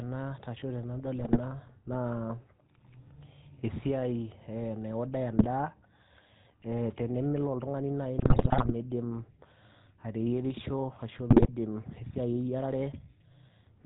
tena ashu tenadol ena naa esiai enaiodai endaa ee tenemelo oltung'ani nai metaa miidim ateyierisho ashu miidim esiai eyiarare,